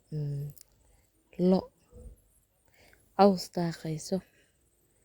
mm lo caws taqaayso